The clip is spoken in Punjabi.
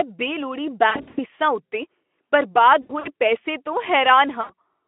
ਬੇਲੋਡ਼ੀ ਬੈਂਕ ਫੀਸਾਂ ਉੱਤੇ ਬਰਬਾਦ ਹੋਏ ਪੈਸੇ ਤੋਂ ਹੈਰਾਨ ਹਾਂ।